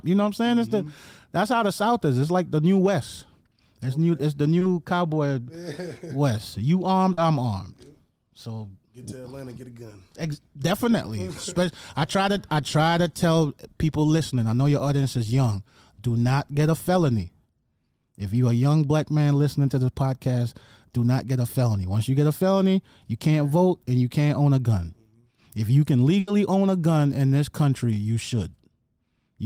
You know what I'm saying? It's mm-hmm. the that's how the South is. It's like the new West. It's new. It's the new cowboy west. You armed, I'm armed. So get to Atlanta, get a gun. Ex- definitely. I try to. I try to tell people listening. I know your audience is young. Do not get a felony. If you're a young black man listening to this podcast, do not get a felony. Once you get a felony, you can't vote and you can't own a gun. If you can legally own a gun in this country, you should. You